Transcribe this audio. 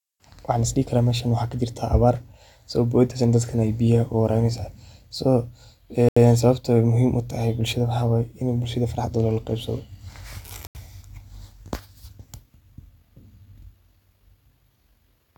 Maxaa lisdhi karah meshan waxaa kajeertah awaar soo booyatan meshan beeya warabineysah sawabtoo eh waxawaye ini bulshada farxaada lala qeebsathoh.